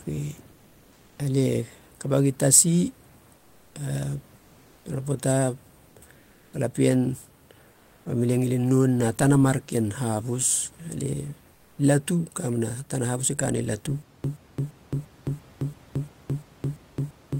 Oke alie hakapa gi tasi a tana poata galapien pamili ngilin nou nena tana marken habus alie, latu kamena tana habus e kane latu,